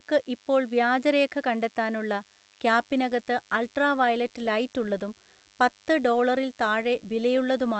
ഇപ്പോൾ വ്യാജരേഖ കണ്ടെത്താനുള്ള, ക്യാപ്പിനകത്ത് അള്‍ട്രാ വയലറ്റ് ലൈറ്റ് ഉള്ളതും പത്ത് ഡോളറില്‍ താഴെ വിലയുള്ളതുമായ